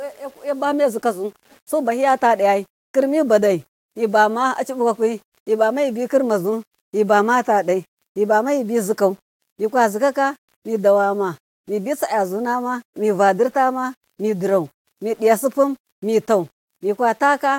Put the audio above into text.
yabame sikazu subahiya tadaye kirmibadai mibama acibikwakwi mibama mibikirmazu mibamata dai mibama mibizikau fakazikaka midawamaka miraditama midiya sipun mitau, mikwataka